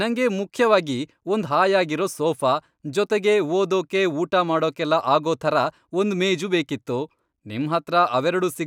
ನಂಗೆ ಮುಖ್ಯವಾಗಿ ಒಂದ್ ಹಾಯಾಗಿರೋ ಸೋಫಾ ಜೊತೆಗೆ ಓದೋಕೆ, ಊಟ ಮಾಡೋಕೆಲ್ಲ ಆಗೋ ಥರ ಒಂದ್ ಮೇಜು ಬೇಕಿತ್ತು. ನಿಮ್ಹತ್ರ ಅವೆರಡೂ